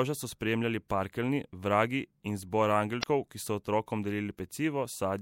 so spremljali parkeljni, vragi in zbor angelčkov, ki so otrokom delili pecivo, sadje